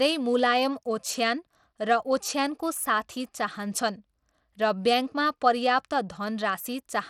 मुलायम ओछ्यान र ओछ्यानको साथी चाहन्छन् र ब्याङ्कमा पर्याप्त धनराशी